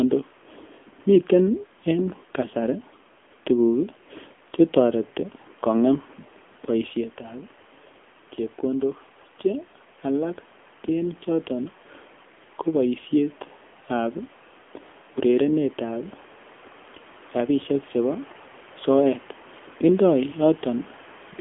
miten en kasari tuguk ih chetoreti kong'em boisietab chebkondok. Che alak en choton ko baisietab orerenetab rabisiek chebo soet. Indoi yoton